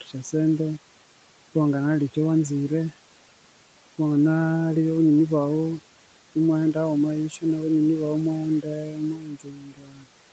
esyasente iwanganalya ekyawanzire, iwanganalebya banyoni bawu imwaghenda haghuma eyihya nabanyonyi bawu imwaghenda imwaya enjoyinga,